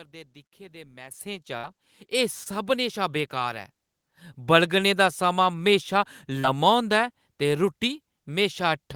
दे दिक्खे दे मैस्सें चा एह् सभनें शा बेकार ऐ । बलगने दा समां म्हेशा लम्मा होंदा ऐ ते रुट्टी म्हेशा